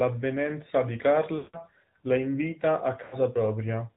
dall'avvenenza di Carla, la invita a casa propria.